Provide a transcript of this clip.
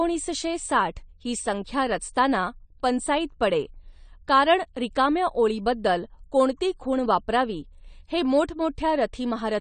एकोणीसशे साठ ही संख्या रचताना पंचाईत पडें, कारण रिकाम्या ओळीबद्दल कोणती खूण वापरावी हें मोठमोठ्या रथी